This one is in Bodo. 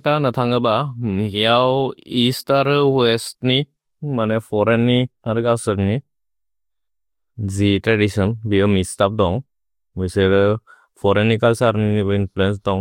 त नथन्ग ब इऔ एअस्त् अरे वेस्त् नि मने फोरेन्नि अर् गौसर्नि जि त्रदिसिओन् बिहो मिस् तब्दोन्ग्। भिसेर फोरेन्नि कल्सर्नि बिहो इन्फ्लुएन्स् तब्दोन्ग्